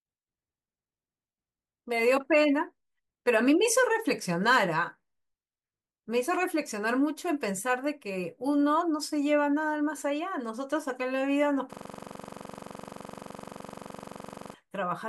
Me dio pena, pero a mí me hizo reflexionar, ¿ah? Me hizo reflexionar mucho en pensar de que uno no se lleva nada al más allá. Nosotros acá en la vida nos trabajando